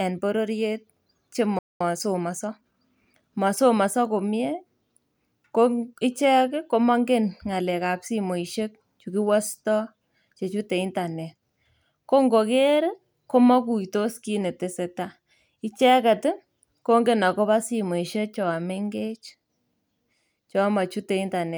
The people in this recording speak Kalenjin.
en bororiet chemosomoso, mosomoso komie ko ichek komongen ng'alekab simoisiek chekiwosto chechute internet. Kongoker komokuitos kit netesetai, icheket kongen agobo simoisiek chon mengech chon mochute internet